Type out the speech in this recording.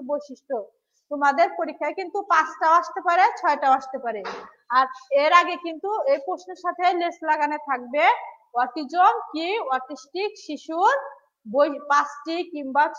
বৈশিষ্ট্য তোমাদের পরীক্ষায় কিন্তু পাঁচটাও আসতে পারে ছয়টাও আসতে পারে আর এর আগে কিন্তু এই প্রশ্নের সাথে লেস লাগানো থাকবে অটিজম কি অটিস্টিক শিশুর বই পাঁচটি কিংবা